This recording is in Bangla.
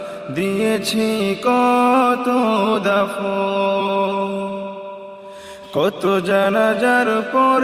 দিয়েছি কত দফ কত জানাজার